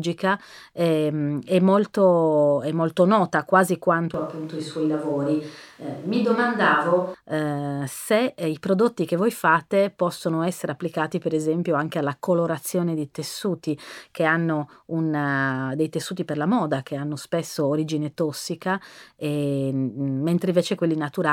eh, è, molto, è, molto, nota, quasi quanto appunto i suoi lavori. Eh, mi domandavo eh, se eh, i prodotti che voi fate possono essere applicati per esempio anche alla colorazione di tessuti, che hanno una, dei tessuti trucchi per la moda che hanno spesso origine tossica, e, ehm, mentre invece quelli naturali